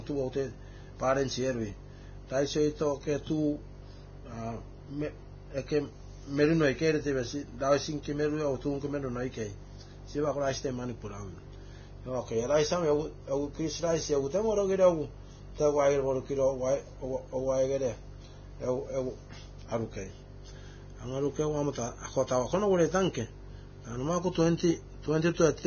meru toi togui akogo kuru, siropiro egu iko oguai gere porukiro egu